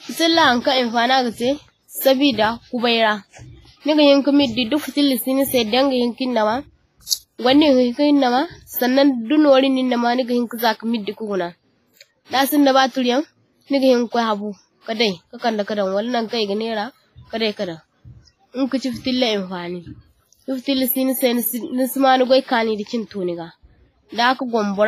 Fitilla Haŋkaŋ anfani agatai sabida kubayra, nigahinka middi di fitilla si’nisai daŋ gahinkin nama, gwaŋdi gihinkin nama saŋnaŋ da nori nin nama nigahin ka zaka middi ku guna, dasinda baturyaŋ nigihin ka kwai habu kadai ka kaŋda kadaŋ walnaŋkaŋ i’ga naira kadai kadaŋ, inga kachi fitilla hinfani. Di fitilla si nisai nisi nisi ma nigwai kani da chinto niga, dan haka gwamma burra